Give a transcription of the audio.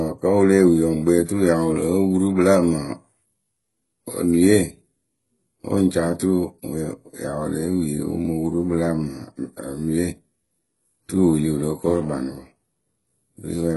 kǝ́ wɨ lée wii wǝ ŋkpe oturu wɨ ya wɨ lóo wuru kpɨlǝ onuye wɨ ŋ ca oturu ŋwe wɨ ya wɨ lée wii wɨ ŋ mɨ wuru kpɨlǝ ma o- onuye tuu wɨ wili wɨ lóo ko rɨ kpanǝwǝ wɨ ri